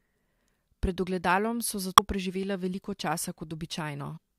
Pred ogledalom so zato preživela veliko časa kot običajno.